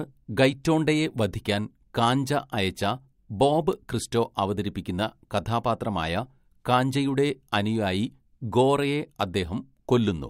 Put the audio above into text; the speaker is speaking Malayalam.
ഗൈറ്റോണ്ടെയെ വധിക്കാൻ കാഞ്ച അയച്ച ബോബ് ക്രിസ്റ്റോ അവതരിപ്പിക്കുന്ന കഥാപാത്രമായ കാഞ്ചയുടെ അനുയായി ഗോറയെ അദ്ദേഹം കൊല്ലുന്നു.